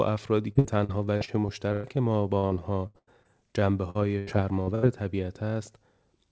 افرادی که تنها وجه مشترک ما با آنها جنبه های شرماور طبیعت است